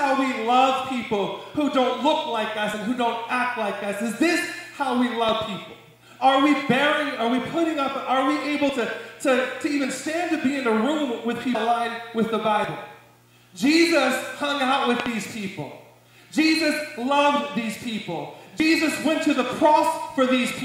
how we love people who don't look like us and who don't act like us? Is this how we love people? Are we bearing, are we putting up, are we able to, to, to even stand to be in a room with people align with the Bible? Jesus hung out with these people. Jesus loved these people. Jesus went to the cross for these